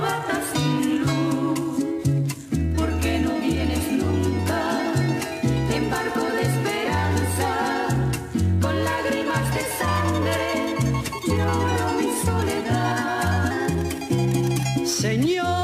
Señor,